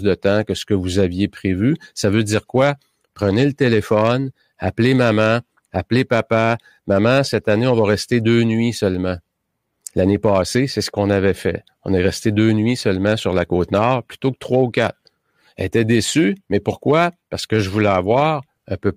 de temps que ce que vous aviez prévu. Ça veut dire quoi? Prenez le téléphone, appelez maman, appelez papa. Maman, cette année, on va rester deux nuits seulement. L'année passée, c'est ce qu'on avait fait. On est resté deux nuits seulement sur la côte nord, plutôt que trois ou quatre. Elle était déçue, mais pourquoi? Parce que je voulais avoir un peu